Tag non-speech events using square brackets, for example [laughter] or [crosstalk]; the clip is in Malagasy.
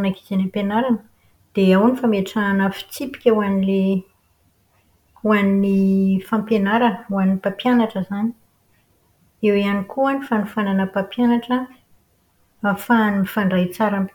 ankizy any ampianarana, dia ao ny fametrahana fitsipika ho an'ilay [hesitation] ho an'ny fampianarana, ho an'ny mpampianatra izany. Eo ihany koa ny fanofanana mpampianatra mba ahafahana mifandray tsara